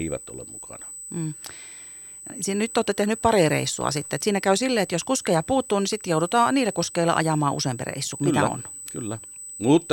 eivät ole mukana. Mm. Siinä nyt olette tehnyt pari reissua sitten. Et siinä käy silleen, että jos kuskeja puuttuu, niin sitten joudutaan niille kuskeilla ajamaan useampi reissu, kyllä, mitä on. Kyllä, mutta